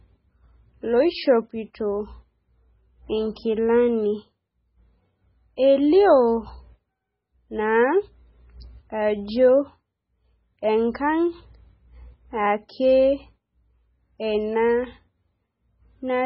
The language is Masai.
loishopito inkilami. Elio naa ajo enkang' ake ena